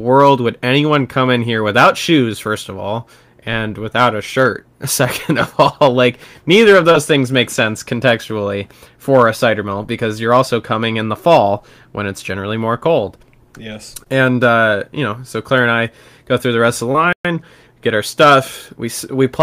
world would anyone come in here without shoes, first of all, and without a shirt, second of all? Like, neither of those things make sense contextually for a cider mill because you're also coming in the fall when it's generally more cold. Yes. And, uh, you know, so Claire and I go through the rest of the line, get our stuff. We we